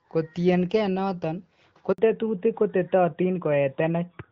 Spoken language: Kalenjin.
Kotienkee noton, ko tetutik kotetotin koeetenech.